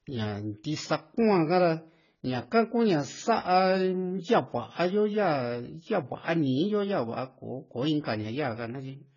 ña ntisa kua´ra ñaka kuu ña sa´a ya´va yo ya ya va´a nii yo ya va´a kò´o kò´o inka ña yaka na katye ni